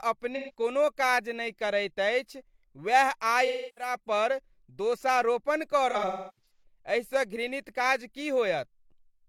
अपने कोनो काज नहि करैत अछि वैह आइ पर दोषारोपण कऽ अछि, एहिसँ घृणित काज की होयत ?